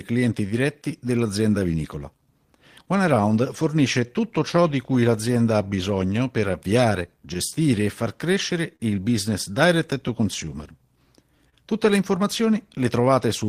clienti diretti dell'azienda vinicola. OneAround fornisce tutto ciò di cui l'azienda ha bisogno per avviare, gestire e far crescere il business direct to consumer. Tutte le informazioni le trovate su